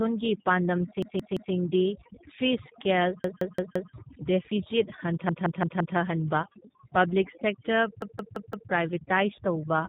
ꯄꯥꯟꯗꯝꯁꯤꯡꯗꯤ fiscal deficit ꯍꯟꯊꯍꯟꯕ, public sector privatise ꯇꯧꯕ,